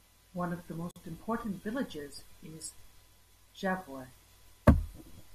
One of the most important villages is Gavoi.